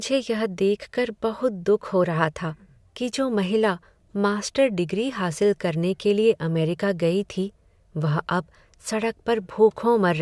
मुझे यह देख कर बहुत दुख हो रहा था कि जो महिला मास्टर डिग्री हासिल करने के लिए अमेरिका गई थी वह अब सड़क पर भूखों मर